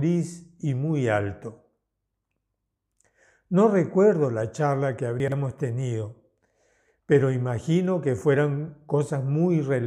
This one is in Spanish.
gris y muy alto. No recuerdo la charla que habríamos tenido pero imagino que fueran cosas muy